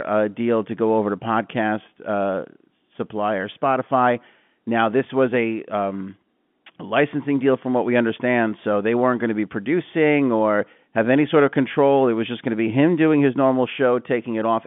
deal to go over to podcast uh, supplier Spotify. Now, this was a um, licensing deal from what we understand so they weren't going to be producing or have any sort of control it was just going to be him doing his normal show taking it off